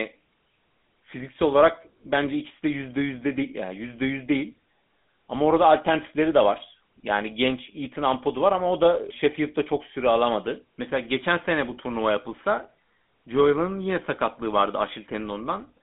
fiziksel olarak bence ikisi de yüzde yüzde değil. Yani yüzde değil. Ama orada alternatifleri de var. Yani genç Ethan Ampadu var ama o da Sheffield'da çok süre alamadı. Mesela geçen sene bu turnuva yapılsa Joel'ın yine sakatlığı vardı Aşil tendondan.